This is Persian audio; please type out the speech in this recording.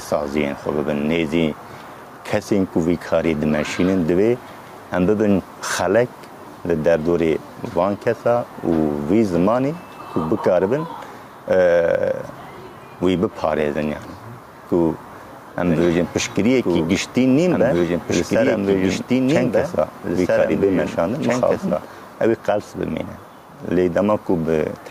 سازیین خو ببن نیزی کسی که وی کاری ماشین دوی ام ببن خلک در دوری وان کسا و وی زمانی که بکاربن وی بپارێزن که کو ئەم بێژن کی گشتی نیم بە لەسەر ئەم بێژن چەند کەسا وی کاری بێ مخابن ئەوی قەلس بمێنن لیدما کو به